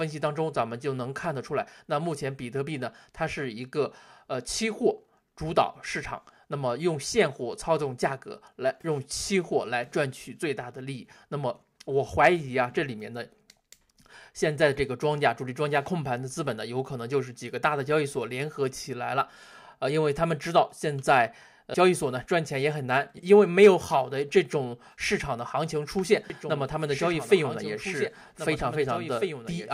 析当中，咱们就能看得出来，那目前比特币呢，它是一个呃期货主导市场。那么用现货操纵价格，来用期货来赚取最大的利益。那么我怀疑啊，这里面的现在这个庄家、主力庄家控盘的资本呢，有可能就是几个大的交易所联合起来了，呃，因为他们知道现在交易所呢赚钱也很难，因为没有好的这种市场的行情出现，那么他们的交易费用呢也是非常非常的低